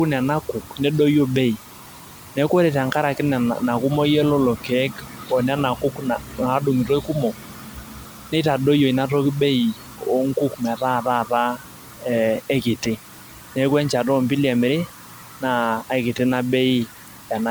Nena kuk nedoyio bei, neeku ore tenkaraki Ina kumoyi elelo keeku onena kuk naadungitoi kumok. neitadoyio Ina toki bei oonkuk metaa taata eikiti. neeku enchata ombili emiri naa eikiti Ina bei, enare